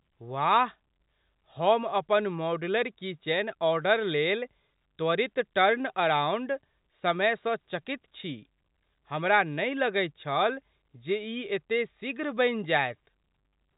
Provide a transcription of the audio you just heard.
वाह! हम अपन मॉड्यूलर किचन ऑर्डरलेल त्वरित टर्नअराउंड समय सँ चकित छी। हमरा नहि लगैत छल जे ई एते शीघ्र बनि जायत।